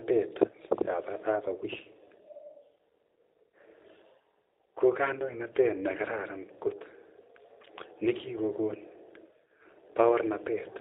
ap Arap Akoi, ko kandoinatet ne kararan kot ne kikokon paornatet